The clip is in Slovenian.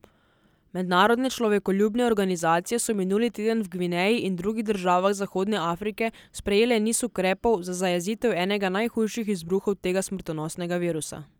Mednarodne človekoljubne organizacije so minuli teden v Gvineji in drugih državah zahodne Afrike sprejele niz ukrepov za zajezitev enega najhujših izbruhov tega smrtonosnega virusa.